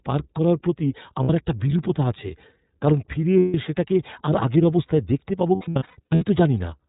Park করার প্রতি আমার একটা বিরূপতা আছে, কারণ ফিরে সেটাকে আর আগের অবস্থায় দেখতে পাবো কিনা তাই তো জানি না।